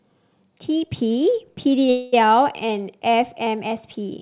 T P P D L and F M S P